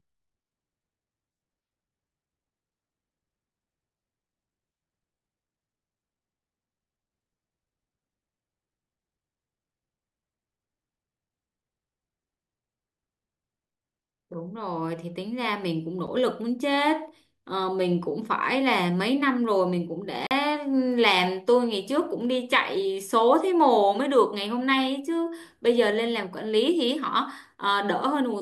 Đúng rồi, thì tính ra mình cũng nỗ lực muốn chết. Ờ, mình cũng phải là mấy năm rồi mình cũng đã ừ, làm tôi ngày trước cũng đi chạy số thấy mồ mới được ngày hôm nay ấy chứ. Bây giờ lên làm quản lý thì họ ờ, đỡ hơn một